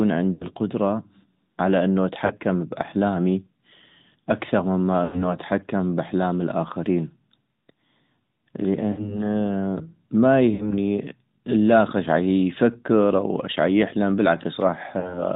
عندي القدرة على انو اتحكم باحلامي اكثغ مما انو اتحكم باحلام الاخرين - لان ما يهمني الخ اش عيفكر أو اش عيحلم ، بالعكس غاح